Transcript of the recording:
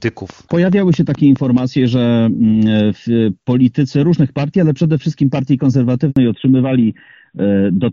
polityków. Pojawiały się takie informacje, że mm, e, w politycy różnych partii, ale przede wszystkim partii konserwatywnej otrzymywali E,